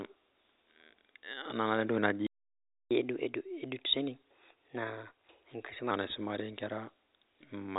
naa entoki naji edu training naa enkisuma naisumare ngera